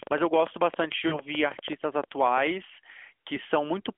Mas eu gosto bastante de ouvir artistas atuais. Que são muito